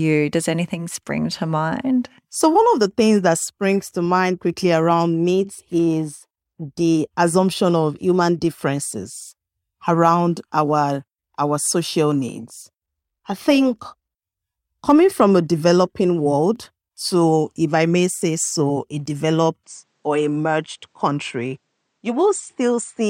you? Does anything spring to mind? So, one of the things that springs to mind quickly around meat is the assumption of human differences around our our social needs. I think coming from a developing world so if I may say so, a developed or emerged country, you will still see